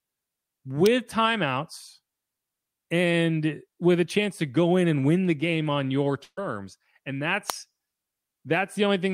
with timeouts and with a chance to go in and win the game on your terms. And that's that's the only thing